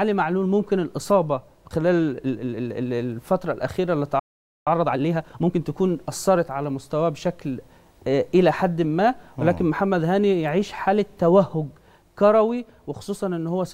علي معلول ممكن الاصابه خلال الفتره الاخيره اللي تعرض عليها ممكن تكون اثرت على مستواه بشكل آه، الى حد ما ولكن آه. محمد هاني يعيش حاله توهج كروي وخصوصا ان هو